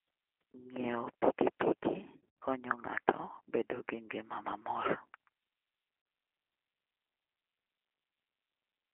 Ng'iewo pikipiki konyo ng'ato bedo gi ngima mamor.